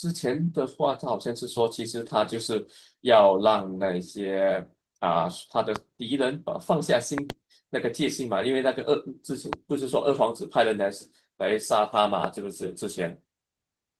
之前的话，他好像是说，其实他就是要让那些啊、他的敌人把放下心那个戒心嘛，因为那个二之前不是说二皇子派人来来杀他嘛，这个是之前，